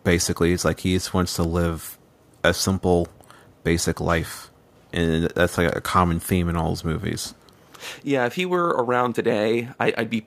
Basically, it's like he just wants to live a simple, basic life, and that's like a common theme in all his movies. Yeah, if he were around today, I, would be